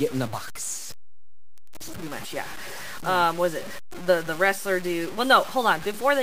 getting a box. Pretty much, yeah. yeah. Um, was it the the wrestler dude? Well, no, hold on. Before they